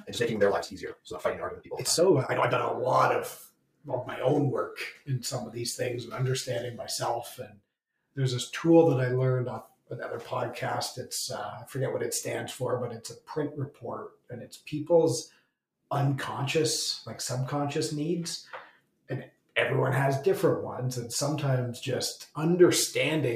and just making their lives easier, so not fighting and arguing with people. it's so uh, I know I've done a lot of of my own work in some of these things and understanding myself. And there's this tool that I learned off another podcast. It's uh, I forget what it stands for, but it's a print report and it's people's unconscious, like subconscious needs. And everyone has different ones. And sometimes just understanding